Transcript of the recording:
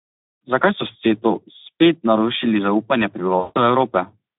Zakaj so s Ceto spet narušili zaupanje prebivalcev Evrope?